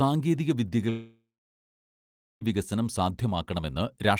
സാങ്കേതിക വിദ്യകളുടെ വികസനം സാധ്യമാക്കണമെന്ന്